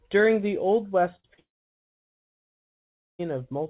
During the Old West scene of